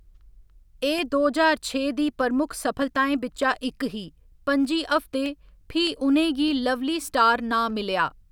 एह्‌‌ दो ज्हार छे दी प्रमुख सफलताएं बिच्चा इक ही, पं'जी हफ्ते, फ्ही उ'नें गी लवली स्टार नांऽ मिलेआ।